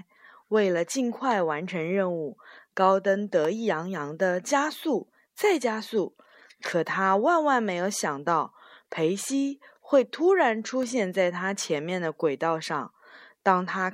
为了尽快完成任务，高登得意洋洋地加速，再加速。可他万万没有想到，裴西会突然出现在他前面的轨道上。当他